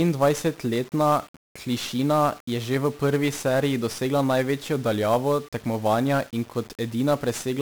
Triindvajsetletna Klišina je že v prvi seriji dosegla največjo daljavo tekmovanja in kot edina presegla